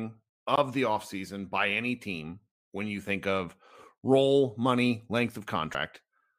of the offseason by any team when you think of role, money, length of contract.